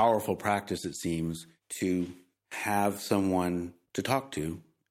powerful practice, it seems, to have someone to talk to